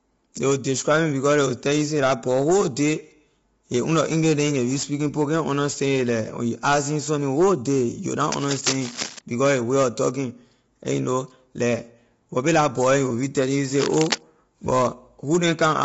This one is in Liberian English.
Ley will describe me because ley will tell you say la boy whole day his owner english neh he can be speaking people can’t understand it like when you ask him sunni whole day you will na understand him because his way of talking you know like whereply la boy air he will be telling you say oh but who neh come